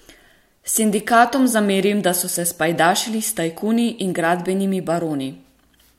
Sindikatom zamerim, da so se spajdašili s tajkuni in gradbenimi baroni.